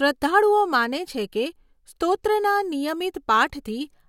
શ્રદ્ધાળુઓ માને છે કે સ્તોત્રના નિયમિત પાઠથી